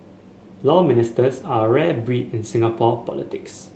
Law Ministers are a rare breed in Singapore politics